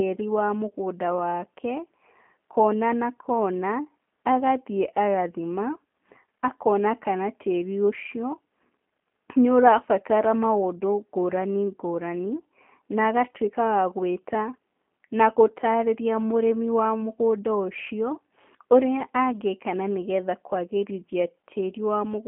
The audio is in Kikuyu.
tĩri wa mũgũnda wake, kona na kona, agathiĩ agathima, akona kana tĩri ũcio, nĩũrabatara maũndũ ngũrani ngũrani, na agatuĩka wa gwĩta na gũtarĩria mũrĩmi wa mũgũnda ũcio, ũrĩa angĩka na nĩgetha kwagĩrithia tĩrĩ wa